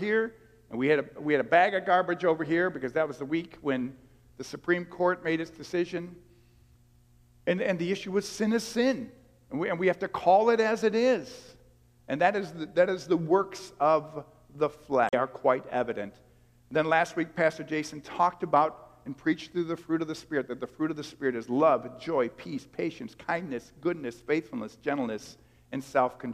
here, and we had a, we had a bag of garbage over here because that was the week when the Supreme Court made its decision. And, and the issue was sin is sin, and we, and we have to call it as it is. And that is, the, that is the works of the flesh, are quite evident. And then last week, Pastor Jason talked about and preach through the fruit of the Spirit that the fruit of the Spirit is love, joy, peace, patience, kindness, goodness, faithfulness, gentleness, and self